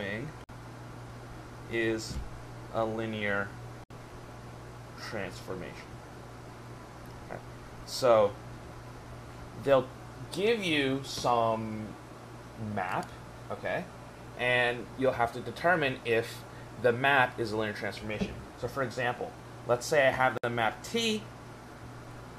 is a linear transformation. Okay. So they'll give you some map, okay, and you'll have to determine if the map is a linear transformation. So for example, let's say I have the map T,